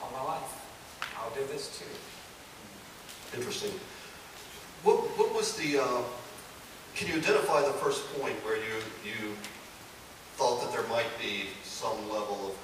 all my life. I'll do this too. Interesting. What, what was the... Uh can you identify the first point where you, you thought that there might be some level of